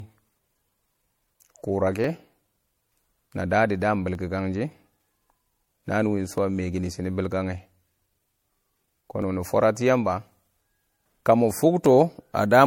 kʊrakɛn na da dɪ daam bilki kang shɪ naan win sho a mɪ kɪ nɪ kɪ kɔn wimi fwarats yamba kə mɪ fokto a daam